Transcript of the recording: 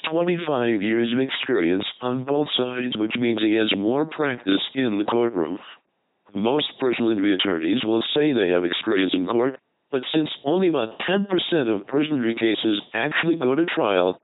25 years of experience on both sides, which means he has more practice in the courtroom. Most personal injury attorneys will say they have experience in court, but since only about 10% of personal injury cases actually go to trial,